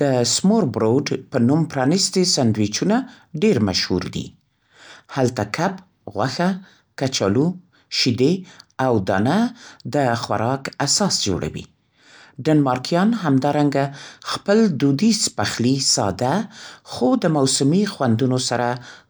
د «سموربروډ» په نوم پرانیستې سیندویچونه ډېر مشهور دي. هلته کب، غوښه، کچالو، شیدې او دانه د خوراک اساس جوړوي. ډنمارکیان همدارنګه خپل دودیز پخلي ساده، خو د موسمي خوندونو سره